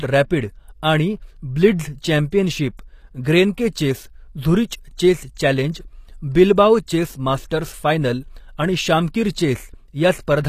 rapid आणि blitz championship, Grenke chess, Zurich chess challenge, Bilbao chess masters final आणि Shamkir chess या